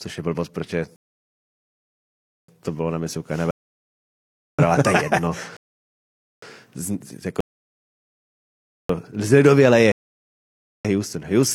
což je blbost, protože to bylo na misu Kanebra, ale to je jedno. Z, jako, lidově je Houston. Houston,